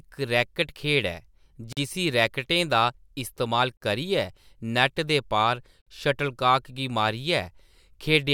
इक रैकट खेढ ऐ जिस्सी रैकटें दा इस्तेमाल करियै नैट्ट दे पार शटलकॉक गी मारियै खेढेआ